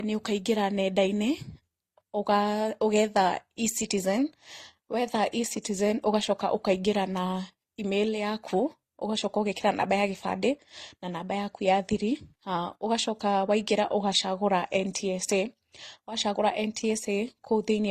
nĩũkaingĩra nendainĩ, ũgetha Ecitizen, wetha Ecitizen ũgacoka ũkaingĩra na Email yaku ũgacoka ũgekĩra namba ya kĩbande na namba yaku ya thiri, ũgacoka waingĩra ũgacagũra NTSA, wacagũra NTSA, kũu thĩinĩ